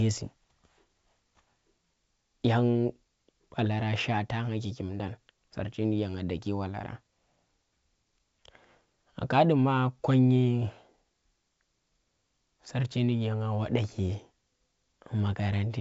si yan ɓalarang shwata nga kikim ndang. sarchi ndike nga daki ɓalarang nga ka duma konyi sarchi nang waɗaki makarante,